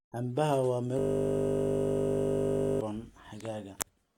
Canbaha waa miro habboon xagaaga.